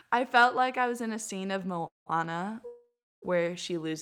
I felt like I was in a scene of Moana where she loses